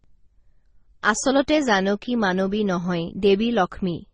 আচলতে জানকী মানৱী নহয় দেৱী লক্ষ্মী